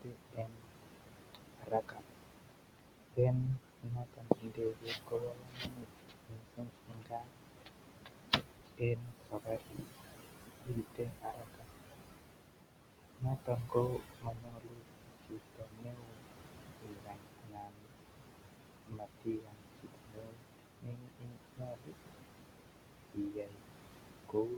en araka en noton ndeget Kobo komonut mising en sabarit ite araka ko noton monyolu chuto neo igany Alan matigany Chito neo nyolu iyai kou